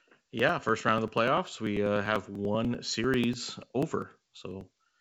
Yeah, first round of the playoffs. We uh, have one series over. So